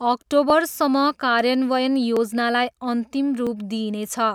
अक्टोबरसम्म कार्यान्वयन योजनालाई अन्तिम रूप दिइनेछ।